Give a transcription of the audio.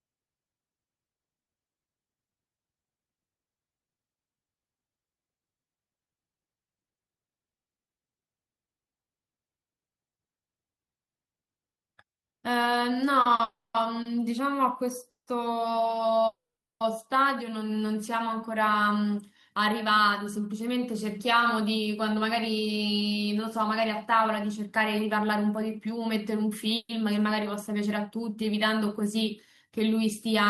Eh, no, mh, diciamo a questo stadio non, non siamo ancora mh, arrivati, semplicemente cerchiamo di, quando magari, non lo so, magari a tavola di cercare di parlare un po' di più, mettere un film che magari possa piacere a tutti, evitando così che lui stia